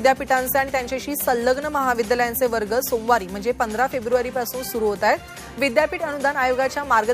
विद्यापीठांचे आणि त्यांच्याशी संलग्न महाविद्यालयांचे वर्ग सोमवारी म्हणजे पंधरा फेब्रुवारीपासून सुरू होत आहेत विद्यापीठ अनुदान आयोगाच्या